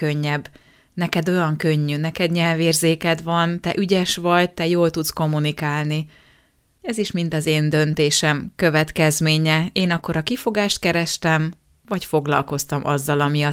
könnyebb, neked olyan könnyű, neked nyelvérzéked van, te ügyes vagy, te jól tudsz kommunikálni. Ez is mind az én döntésem következménye. Én akkor a kifogást kerestem, vagy foglalkoztam azzal, ami a